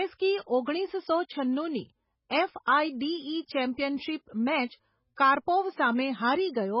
Kamsky ઓગણીસસો છન્નુની FIDE championship match Karpov સામે હારી ગયો